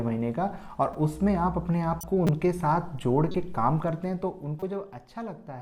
महीने का और उसमें आप अपने आप को उनके साथ जोड़ के काम करते हैं तो उनको जब अच्छा लगता